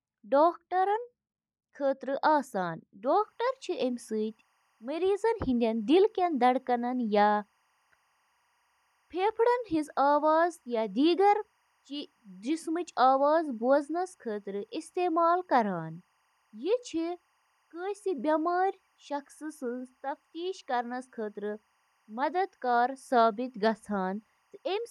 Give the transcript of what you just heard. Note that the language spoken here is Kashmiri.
کرُن تہٕ